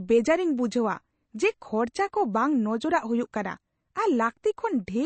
ᱵᱮᱡᱟᱨᱤᱧ ᱵᱩᱡᱷᱟᱹᱣᱟ ᱡᱮ ᱠᱷᱚᱨᱚᱪᱟ ᱠᱚ ᱵᱟᱝ ᱱᱚᱡᱚᱨᱟᱜ ᱦᱩᱭᱩᱜ ᱠᱟᱱᱟ, ᱟᱨ ᱞᱟᱹᱠᱛᱤ ᱠᱷᱚᱱ ᱰᱷᱮᱨ